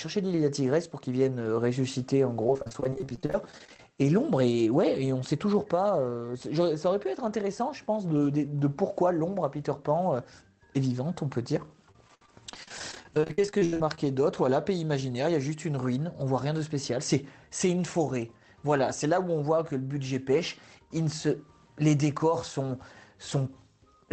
chercher Lily la tigresse pour qu'il vienne euh, ressusciter en gros, enfin soigner Peter. Et l'ombre est ouais, et on sait toujours pas. Euh, ça aurait pu être intéressant, je pense, de, pourquoi l'ombre à Peter Pan euh, est vivante, on peut dire. Qu'est-ce que j'ai marqué d'autre Voilà, pays imaginaire, il y a juste une ruine, on voit rien de spécial, c'est une forêt. Voilà, c'est là où on voit que le budget pêche, les décors sont